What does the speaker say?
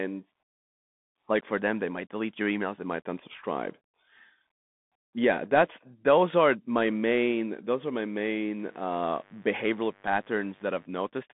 and like for them, they might delete your emails, they might unsubscribe yeah that's those are my main those are my main uh behavioral patterns that i've noticed